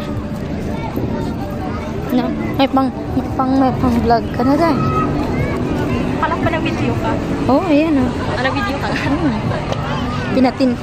No, may pang, may pang, may pang vlog ka na dahil. Pala ba na video ka? Oo, oh, ayan o. Oh. Ah, video ka? Hmm. Pinatin,